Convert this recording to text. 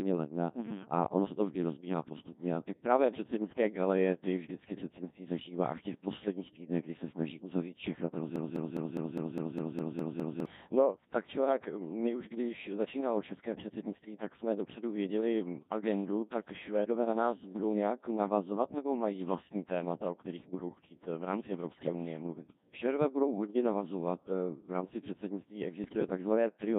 ledna mhm. a ono se to vždy rozbíhá postupně. A ty pravé předsednické galeje, ty vždycky předsednictví zažívá až v těch posledních týdnech, kdy se snaží uzavřít všechna ta rozjednaná No, tak či onak, my už když začínalo české předsednictví, tak jsme dopředu věděli agendu, tak Švédové na nás budou nějak navazovat nebo mají vlastní témata, o kterých budou chtít v rámci Evropské unie mluvit? Šerve budou hodně navazovat. Eh, v rámci předsednictví existuje takzvané trio,